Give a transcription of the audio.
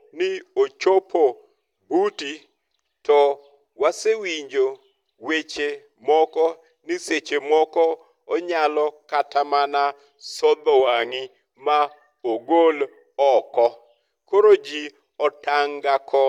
ni ochopo buti, to wasewinjo weche moko ni seche moko onyalo kata mana sodho wang'i ma ogol oko. Koro ji otang' ga